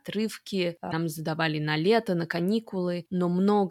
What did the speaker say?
отрывки, нам задавали на лето, на каникулы, но многое,